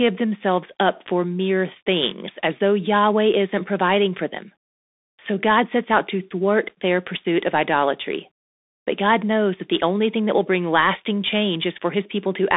give themselves up for mere things, as though Yahweh isn't providing for them. So God sets out to thwart their pursuit of idolatry. But God knows that the only thing that will bring lasting change is for his people to